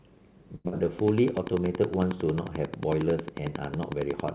but the fully automatic ones do not have boilers and are not very hot